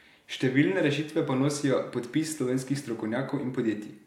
Številne rešitve pa nosijo podpis slovenskih strokovnjakov in podjetij.